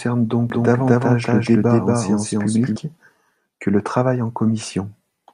donc davantage le débat en séance publique que le travail en commission.